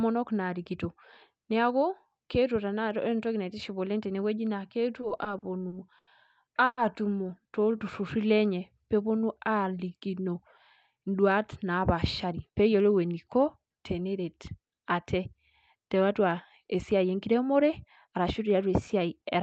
intomonok narikito. Neeku, keetuo tanakata, ore entoki naitiship oleng tenewueji naa, keetuo aponu atumo, tolturrurri lenye. Peponu alikino iduat napaashari. Peyiolou eniko, teneret ate, tiatua esiai enkiremore, arashu tiatu esiai eramatare.